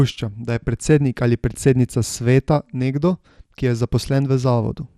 dopušča, da je predsednik ali predsednica sveta nekdo, ki je zaposlen v zavodu.